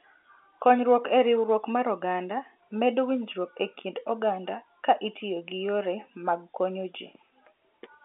Konyruok e Riwruok mar Oganda: Medo winjruok e kind oganda ka itiyo gi yore mag konyo ji.